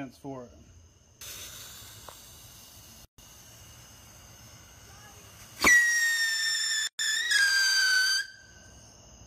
for it.